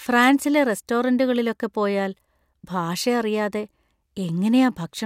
ഫ്രാൻസിലെ റെസ്റ്റോറന്റുകളിലൊക്കെ പോയാൽ ഭാഷ അറിയാതെ എങ്ങനെയാ ഭക്ഷണം